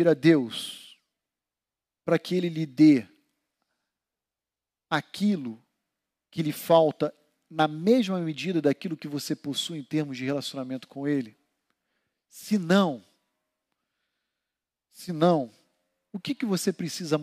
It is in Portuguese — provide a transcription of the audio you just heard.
a Deus para que Ele lhe dê aquilo que lhe falta na mesma medida daquilo que você possui em termos de relacionamento com Ele? Se não, se não, o que, que você precisa